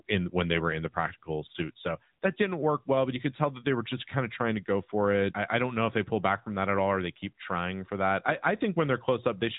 in when they were in the practical suit. So that didn't work well, but you could tell that they were just kind of trying to go for it. I, I don't know if they pull back from that at all or they keep trying for that. I, I, think when they're close up, they should